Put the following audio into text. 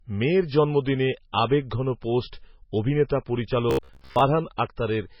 মেয়ের জন্মদিনে আবেগঘন পোস্ট অভিনেতা পরিচালক ফারহান আখতারের